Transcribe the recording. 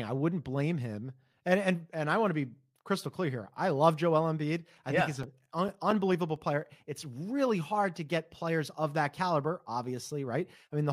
I wouldn't blame him. And and and I want to be crystal clear here. I love Joel Embiid. I yeah. think he's an un- unbelievable player. It's really hard to get players of that caliber, obviously, right? I mean, the